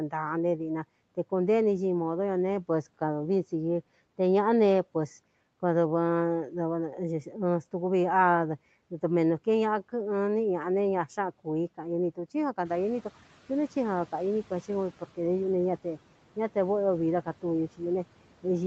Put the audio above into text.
ntaa né diꞌna te kūntéini ñi modo ño neé pos kavin sigír te ñāꞌá neépas kdɨn tukvi ádɨɨdumenū kié ñaꞌa kɨꞌɨn níꞌi ñāꞌa ne ña xáꞌan kuií kaꞌan uni tu thí jan kanta iní tu ñuꞌ ne thíjan akaꞌa iní kuetɨ ku i porkē dé ñuꞌ ne ñae ña te vóꞌo o vi dá ka túvi uhi ñuꞌne ñini